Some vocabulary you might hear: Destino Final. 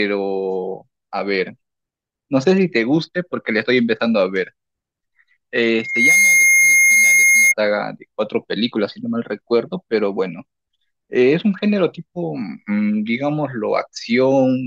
pero a ver, no sé si te guste porque la estoy empezando a ver. Eh, se llama Destino Final, es una saga de cuatro películas, si no mal recuerdo, pero bueno, Eh, es un género tipo, mm, digámoslo, acción,